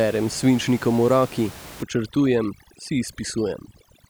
Berem s svinčnikom v roki, podčrtujem, si izpisujem.